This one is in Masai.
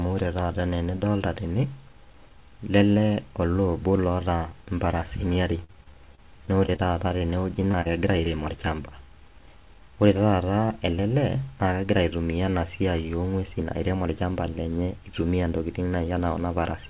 amu ore taata enaa enidolta tene lele olee obo loota imparasini are naa ore taata naa kegira airem orchamba ore taata ele lee naa kegira aitumia ena siai ong'uesin airem olchamba lenye itumia ntokiting naaji anaa kuna parasini